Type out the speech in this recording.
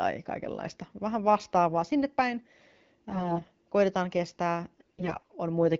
tai kaikenlaista. Vähän vastaavaa sinne päin. Äh, koitetaan kestää ja on muitakin